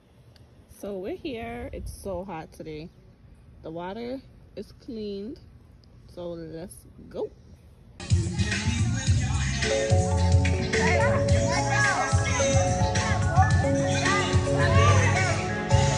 So we're here. It's so hot today. The water is cleaned. So let's go. Pretty